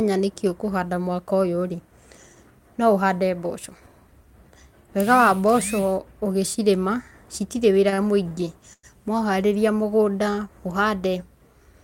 ũkũhanda kĩ mwaka ũyũ no ahande mboco, wega wa mboco ũgĩcirĩma itirĩ wĩra mũingĩ, mwaharĩria mũgũnda mũhande,